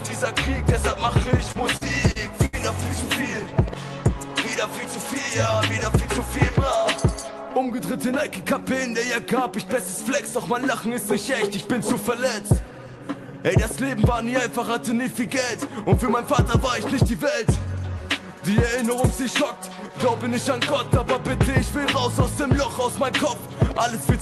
dieser Krieg, deshalb mache ich Musik Wieder viel zu viel Wieder viel zu viel, ja, wieder viel zu viel, bra Umgedrehte Nike-Kappe in der Jacke hab ich bestes Flex Doch mein Lachen ist nicht echt, ich bin zu verletzt Ey, das Leben war nie einfach, hatte nie viel Geld Und für meinen Vater war ich nicht die Welt die Erinnerung, sie schockt Glaube nicht an Gott, aber bitte, ich will raus aus dem Loch, aus meinem Kopf Alles wird